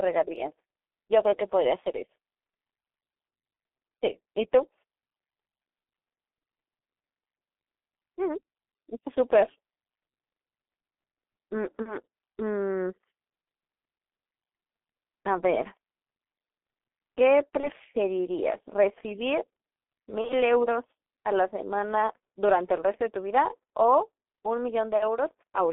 regalías. Yo creo que podría ser eso. Sí. ¿Y tú? Mm, está súper. Mm, mm, mm. A ver, ¿qué preferirías? ¿Recibir mil euros a la semana durante el resto de tu vida o un millón de euros